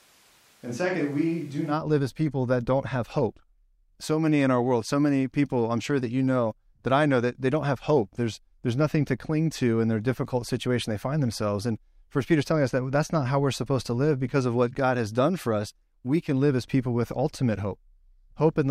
And second, we do not live as people that don't have hope. So many in our world, so many people I'm sure that you know, that I know, that they don't have hope. There's, there's nothing to cling to in their difficult situation they find themselves. And First Peter's telling us that that's not how we're supposed to live because of what God has done for us. We can live as people with ultimate hope, hope in